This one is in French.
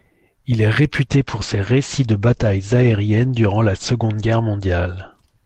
Il est réputé pour ses récits de batailles aériennes durant la Seconde Guerre mondiale.